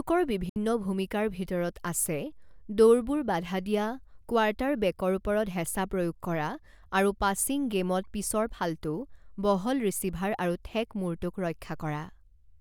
বিভিন্ন ভূমিকাৰ ভিতৰত আছে দৌৰবোৰ বাধা দিয়া, কোৱাৰ্টাৰবেকৰ ওপৰত হেচা প্ৰয়োগ কৰা আৰু পাছিং গেমত পিছৰ ফালটো, বহল ৰিচিভাৰ আৰু ঠেক মুৰটোক ৰক্ষা কৰা।